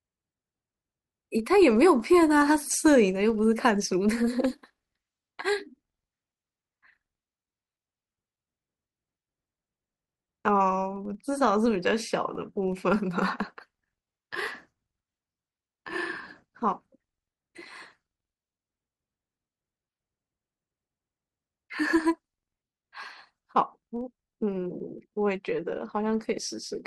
诶，他也没有骗啊，他是摄影的，又不是看书的。哦，至少是比较小的部分吧。好，好，嗯，嗯我也觉得好像可以试试